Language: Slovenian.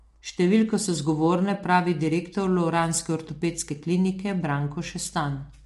Številke so zgovorne, pravi direktor lovranske ortopedske klinike Branko Šestan.